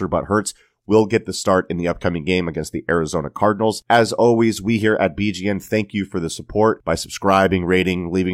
But Hurts will get the start in the upcoming game against the Arizona Cardinals. As always, we here at BGN thank you for the support by subscribing, rating, leaving